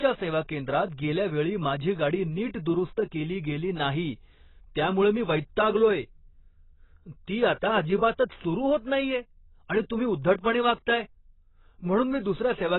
सेवा केंद्रात गेल्या वेळी माझी गाडी नीट दुरुस्त केली गेली नाही त्यामुळं मी वैतागलोय. ती आता अजिबातच सुरू होत नाहीये आणि तुम्ही उद्धटपणे वागताय, म्हणून मी दुसऱ्या सेवा